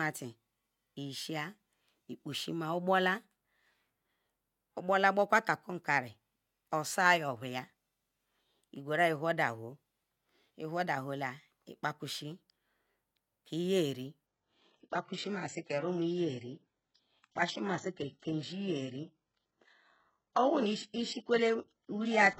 mati iyishia ogbola oso yeweya osa wiya la iwhordan whordan wa ikpakusi ke rumoyin ye ri kpatusi ke iyari kpakusi ke ishi yeri oboru so ishikwe wiri otol